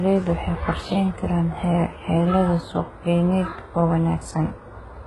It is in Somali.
Beeraleydu waxay qorsheyn karaan xeelado suuqgeyneed oo wanaagsan.